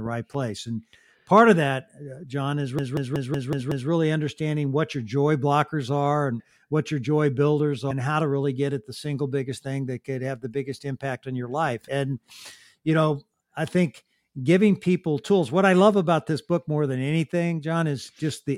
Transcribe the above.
right place. And part of that, uh, John, is really understanding what your joy blockers are and what your joy builders are and how to really get at the single biggest thing that could have the biggest impact on your life. And, you know, I think giving people tools. What I love about this book more than anything, John, is just the